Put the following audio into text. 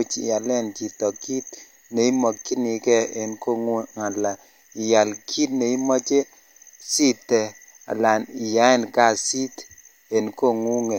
ialen chito kiit neimokyinike en kong'ung alaan iaal kiit neimoche siite alaan iyaen kasit en kong'unget,